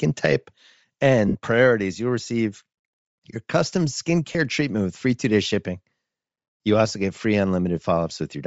type and priorities, you'll receive your custom skincare treatment with free two day shipping. You also get free unlimited follow ups with your